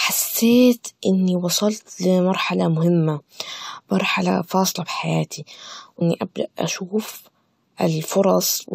حسيت إني وصلت لمرحلة مهمة, مرحلة فاصلة بحياتي, إني أبدأ أشوف الفرص